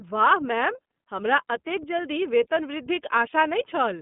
वाह, मैम! हमरा एतेक जल्दी वेतनवृद्धिक आशा नहि छल!